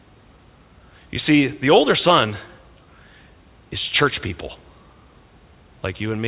You see, the older son is church people, like you and